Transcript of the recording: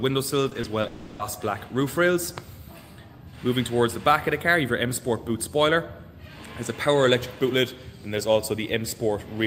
window sills as well glass black roof rails. Moving towards the back of the car, you have your M Sport boot spoiler has a power electric lid and there's also the M Sport rear